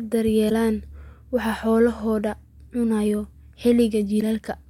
taxadiraan waxa ay xoolahoodu cunaan xilliga jiilaalka.